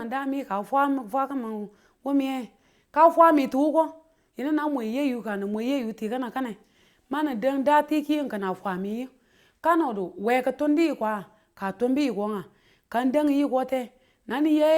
dan mi ka fwan mun fwa kimun wu miye ka fwa mitu wuko yini mang meyi yukan nang muye yu kane manu dang dati ki kinan fwami yim. Ka nodu we kitun diyiko a, ka tunbi yikong a? kan dang yiko te, nan di